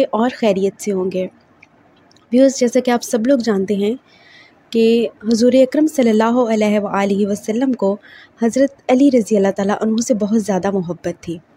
और खैरियत से होंगे व्यूअर्स जैसा कि आप सब लोग जानते हैं कि हजूर अक्रम सल्लल्लाहु अलैहि वसल्लम को हज़रत अली रज़ी अल्लाह ताला से बहुत ज़्यादा मोहब्बत थी